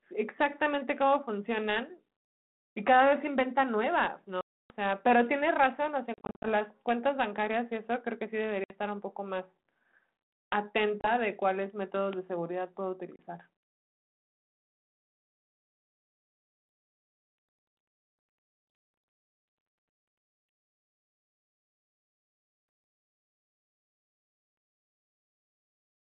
exactamente cómo funcionan. Y cada vez inventan nuevas, ¿no? sea, pero tienes razón, o sea, en cuanto a las cuentas bancarias y eso, creo que sí debería estar un poco más atenta de cuáles métodos de seguridad puedo utilizar.